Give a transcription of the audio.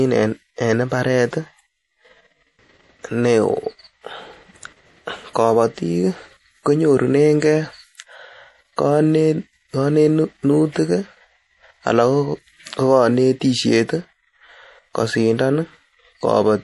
en mbaret neo. Kobotik konyorunenge konetutik ana ko konetishet kosindan